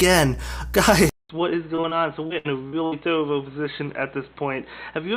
again. Guys, what is going on? So we're in a really terrible position at this point. Have you ever seen